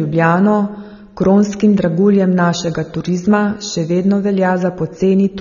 Ljubljano, kronskim draguljem našega turizma, še vedno velja za poceni